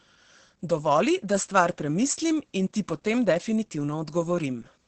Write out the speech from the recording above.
Dovoli, da stvar premislim in Ti potem definitivno odgovorim.